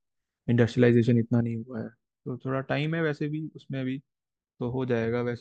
industrialisation इतना नहीं हुआ है तो थोड़ा टाइम है वैसे भी उसमें भी तो हो जाएगा वैसे